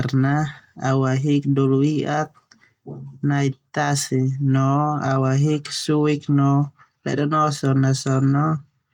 karna au ahik dolu ia nai tasi no au ahik suik no ledonoson so na